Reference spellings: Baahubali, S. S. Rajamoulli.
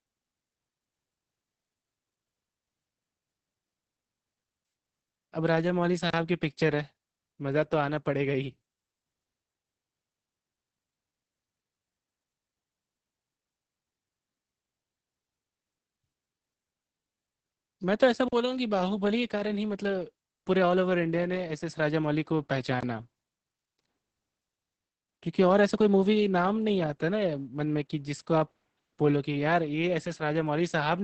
अब राजा मौली साहब की पिक्चर है मज़ा तो आना पड़ेगा ही मैं तो ऐसा बोलूँ कि बाहुबली के कारण ही मतलब पूरे ऑल ओवर इंडिया ने एस एस राजा मौली को पहचाना क्योंकि और ऐसा कोई मूवी नाम नहीं आता ना मन में कि जिसको आप बोलो कि यार ये एस एस राजा मौली साहब